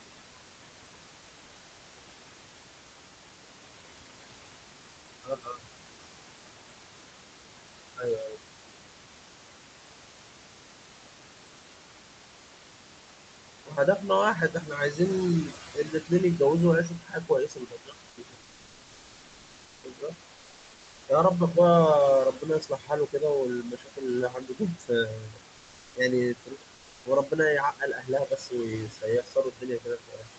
اه اه ايوه ايوه وهدفنا واحد احنا عايزين الاتنين يتجوزوا ويعيشوا في حياه كويسه مش عايزين اكتر من كده بالظبط يا رب اخويا ربنا يصلح حاله كده والمشاكل اللي عنده ديت آه، يعني تروح وربنا يعقل اهلها بس وييسروا الدنيا كده شوية